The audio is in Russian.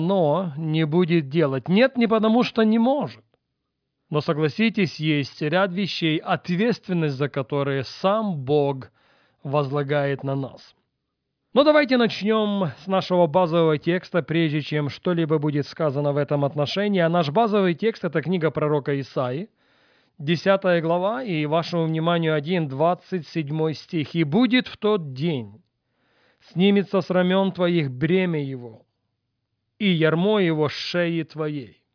оно не будет делать. Нет, не потому что не может. Но согласитесь, есть ряд вещей, ответственность за которые сам Бог возлагает на нас. Но ну, давайте начнем с нашего базового текста, прежде чем что-либо будет сказано в этом отношении. А наш базовый текст – это книга пророка Исаи, 10 глава, и вашему вниманию 1, 27 стих. «И будет в тот день, снимется с рамен твоих бремя его, и ярмо его шеи твоей.